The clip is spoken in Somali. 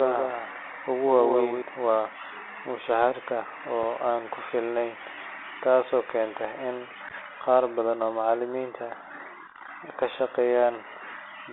caqawadaha ugu wawen waa dacarka oo an kifilnen tas oo kentay qar badan oo macaliminta kashaqeyan